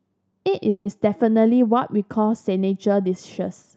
it is definitely what we call signature